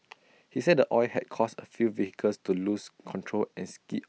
he said oil had caused A few vehicles to lose control and skid